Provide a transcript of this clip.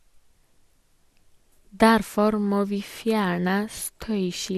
Derfor må vi fjerne støykilden.